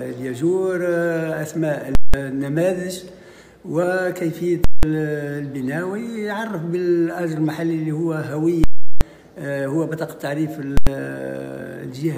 الياجور أسماء النماذج وكيفيه البناء ويعرف بالاجر المحلي اللي هو هويه آه، هو بطاقه تعريف الجهه